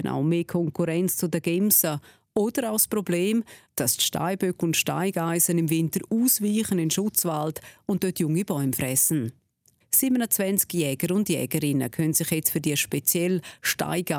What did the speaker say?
dann auch mehr Konkurrenz zu den Gemsen. Oder auch das Problem, dass die Steinböcke und Steigeisen im Winter ausweichen in Schutzwald und dort junge Bäume fressen. 27 Jäger und Jägerinnen können sich jetzt für die spezielle